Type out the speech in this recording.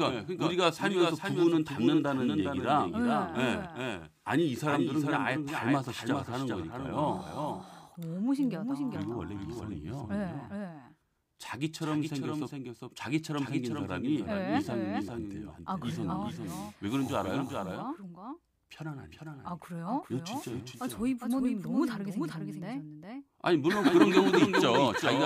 예, 네, 그러니까 우리가 살면서 부부는 닮는다는 얘기랑 예. 네. 네, 아니 이 사람들은 그냥 아예 닮아서 시작을 하는 거니까요. 어, 너무 신기하다. 그리고 원래 이성이요. 예. 자기처럼 생겨서 자기처럼 생긴 사람이 예. 이상형이 많대요. 아, 이성이 왜 그런 줄 어, 알아요? 그런가? 편안하니까. 아 그래요? 예, 진짜요. 아 저희 부모님은 너무 다르게 생기셨는데. 아니 물론 그런 경우도 있죠.